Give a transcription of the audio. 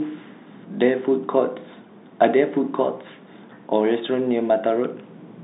There Food Courts Are There Food Courts Or restaurants near Mattar Road